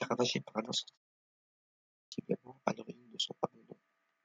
ravagée par un incendie, plausiblement à l'origine de son abandon.